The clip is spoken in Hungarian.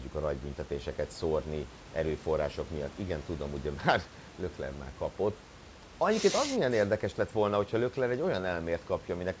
a rajtbüntetéseket szórni erőforrások miatt. Igen, tudom, ugye már Lökler már kapott. Egyébként az milyen érdekes lett volna, hogyha Lökler egy olyan elmért kapja, aminek